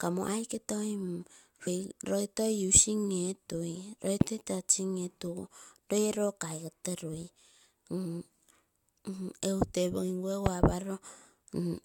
akamo aike toi loi using etui toi touching etugu loo kai gotolu, egu tepogimgu egu aparoo